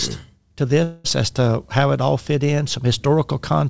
to this as to how it all fit in, some historical